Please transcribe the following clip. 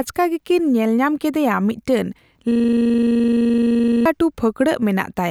ᱟᱪᱠᱟ ᱜᱮ ᱠᱤᱱ ᱧᱮᱞ ᱧᱟᱢ ᱠᱮᱫᱮᱭᱟ ᱢᱤᱫᱴᱮᱱ ᱴᱩ ᱯᱷᱟᱹᱠ ᱲᱟᱹᱜ ᱢᱮᱱᱟᱜ ᱛᱟᱭᱟ